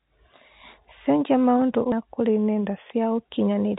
cenjĩa Maũndu kũri nenda cĩa ũkinyanĩria